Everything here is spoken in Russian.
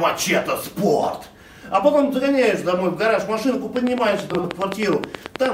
мачете спорт. А потом загоняешь домой в гараж, машинку поднимаешь там в квартиру, там